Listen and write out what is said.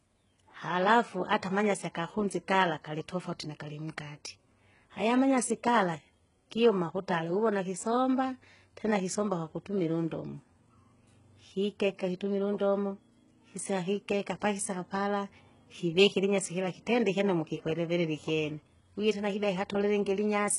harafu ata amanyasi akakunzi kala, kalitofauti nakalimukati, aya manyasi gala, kyuma kutala wiwona kisoomba, tena kisomba kwakutumila undomo, kikeka ihutumire undomo, hisahikeka pakisaka pala, kivikire inyasi kira kitenda ikyene mukikwerevelile gwitena kibya ikatole ilingi linyasi,